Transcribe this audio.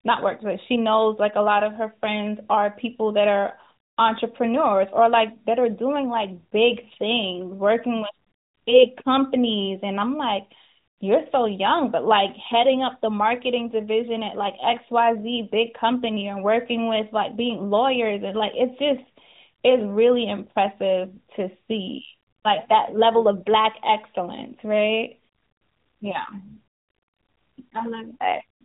not works with, she knows like a lot of her friends are people that are entrepreneurs or like that are doing like big things, working with big companies. And I'm like, you're so young, but like heading up the marketing division at like XYZ big company and working with like being lawyers and like it's just it's really impressive to see like that level of black excellence, right? Yeah, I love that.